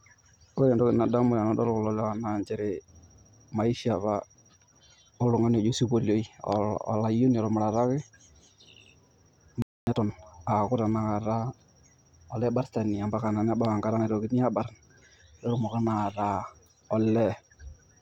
Ore entoki nadamu tenadol kulo lewa naa maisha apa oltung'ani aji osipolioi aa olayioni otumarataki neton aaku tanakata olaibartani ombaka naa nebau enkata naiatokini aabarrn, netumoki naa ataa olee.